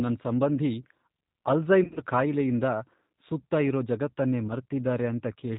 ನನ್ ಸಂಬಂಧಿ ಅಲ್ಝೈಮರ್ ಕಾಯಿಲೆಯಿಂದ ಸುತ್ತ ಇರೋ ಜಗತ್ತನ್ನೇ ಮರ್ತಿದ್ದಾರೆ ಅಂತ ಕೇಳಿ